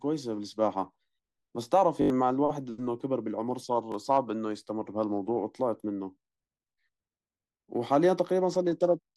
كويسة بالسباحة بس تعرف يعني مع الواحد انه كبر بالعمر صار صعب انه يستمر بهالموضوع وطلعت منه وحاليا تقريبا صار لي ثلاث